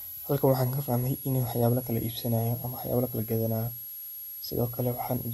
Halkan waxan kafahme ini waxyabo kala ibsanayo ama waxyabo lakala qadanayo, sidiokale waxan